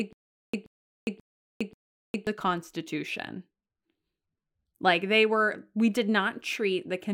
the Constitution. Like they were, we did not treat the